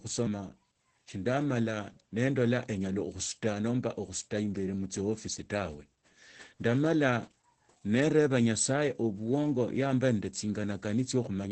okhusoma sindaamala okhusuta nomba okhusuta imbeli mutsiofisi tawe ndalama ndareba nyasaye obuonye yambaa nende tsinganakani tsiokhumanya